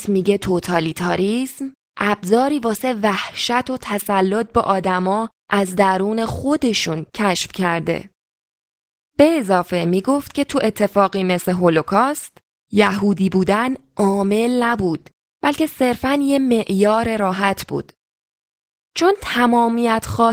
میگه توتالیتاریزم ابزاری واسه وحشت و تسلط به آدما از درون خودشون کشف کرده. به اضافه می گفت که تو اتفاقی مثل هولوکاست یهودی بودن عامل نبود بلکه صرفا یه معیار راحت بود. چون تمامیت خواهی